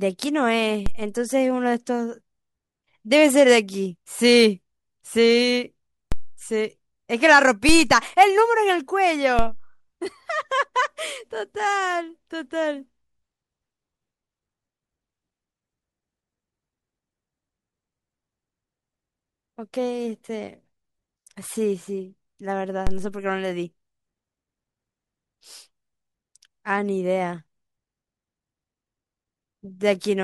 aquí no es. Entonces es uno de estos. Debe ser de aquí. Sí, sí, sí. Es que la ropita, el número en el cuello. Total, total. Ok, este. Sí, sí, la verdad, no sé por qué no le di. Ah, ni idea. De aquí no